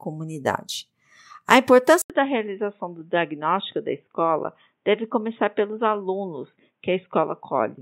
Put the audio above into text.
comunidade. A importância da realização do diagnóstico da escola deve começar pelos alunos que a escola colhe,